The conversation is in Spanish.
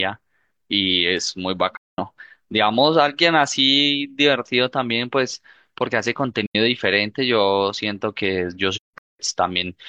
y es muy bacano. Digamos, alguien así divertido también, pues, porque hace contenido diferente. Yo siento que yo soy Plets también